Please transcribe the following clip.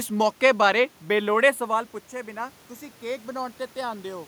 ਇਸ ਮੌਕੇ ਬਾਰੇ ਬੇਲੋੜੇ ਸਵਾਲ ਪੁੱਛੇ ਬਿਨਾਂ ਤੁਸੀਂ ਕੇਕ ਬਣਾਉਣ 'ਤੇ ਧਿਆਨ ਦਿਓ।